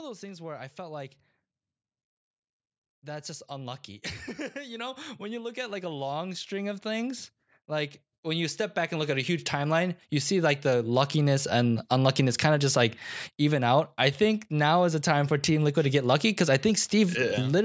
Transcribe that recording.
of those things where I felt like that's just unlucky. you know, when you look at like a long string of things, like when you step back and look at a huge timeline, you see like the luckiness and unluckiness kind of just like even out. I think now is a time for Team Liquid to get lucky because I think Steve yeah.